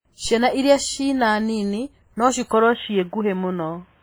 Ciana iria cina nini no cikorwo ciĩ nguhĩ mũno.